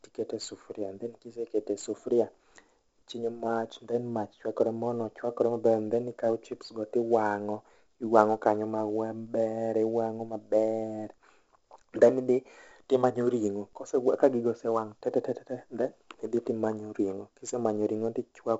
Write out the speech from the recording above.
ikete sufuria, then kiseketo e sufuria then ichinyo mach tyhen kamo osechewakore maber ikao chipsgo to iwang'o mabeeer, maber. then ka gigo osewang' tetete, to imanyo ring'o, kisemanyo ringo to ichwako